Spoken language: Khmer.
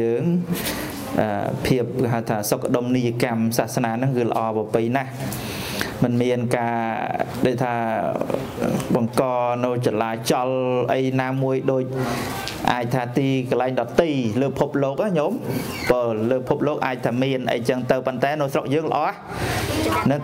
ើងភាពគេហៅថាសុខដុមនីយកម្មសាសនាហ្នឹងគឺល្អប្រពៃណាស់มันមានការដូចថាបង្កនៅចលាចលអីណាមួយដូចអាចថាទីកន្លែងដតីលើភពលោកណាញោមបើលើភពលោកអាចថាមានអីចឹងទៅប៉ុន្តែនៅស្រុកយើងល្អនៅ